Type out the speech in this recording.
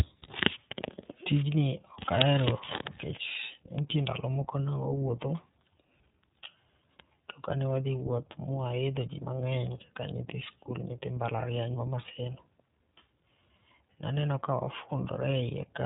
Tijni ok ahero nikech nitie ndalo moko ne wawuotho. To kane wadhi wuoth ma waidho ji mang'eny ka nyithi skul nyithi mbalariany ma Maseno.,naneno ka wafundore e yie ka